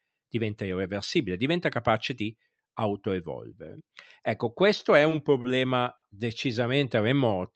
diventa irreversibile, diventa capace di autoevolvere. Ecco, questo è un problema decisamente remoto,